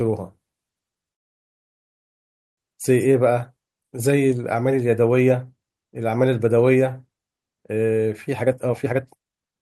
هيشتروها زي ايه بقى زي الاعمال اليدويه الاعمال البدويه آه، في حاجات اه في حاجات